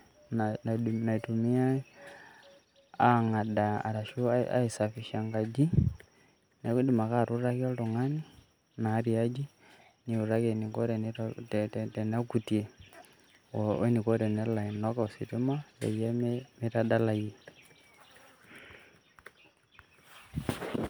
naitumiyai aang'adaa arashu aisafisha enkaji, neeku iindim ake atuutaki oltung'ani naa tiaji, niutaki eniko tenekutie oo eniko tenelo ainok ositima peyie mitadalayie.